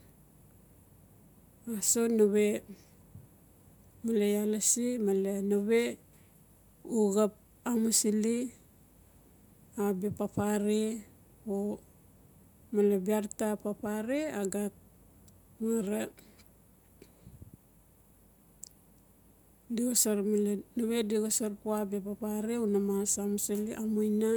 Aso nawe male iaa laasi male nawe u xap amusili abia papare o male bia dita papare agat nawe di cosor pua bia papare una mas amusili amuina.